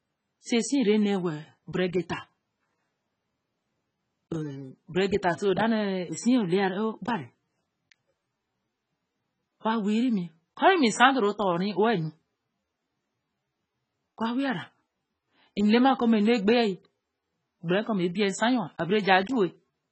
siesi ne we re bere getāa, bere getāa soi si olayaru obari wa wiri mmi ko mmi nsa do oto ri ōei mmi ko awia ra lemāa ko enu egbee bere ko ami biye nsa nno abere j̄aā jūu